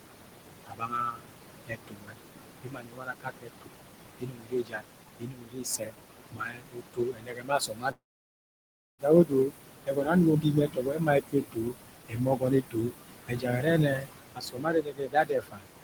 abanga ẹtu yẹ ẹnong iri jad iri isse ma utu enegẹ ma asom bẹ ga yẹ odo egọ nọ yẹ anugo ga imi ẹtọgbo ye eme etu etọ ema ogon etu. ejak ere yene asọm bẹ arre jẹ ga edada ẹfa,